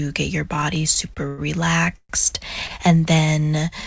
to get your body super relaxed, and then